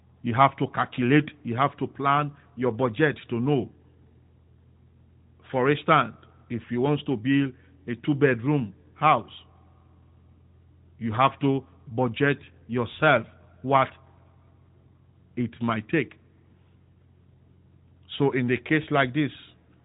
you have to calculate, you have to plan your budget to know. For instance, if you want to build a two bedroom house, you have to budget yourself what it might take. So, in the case like this,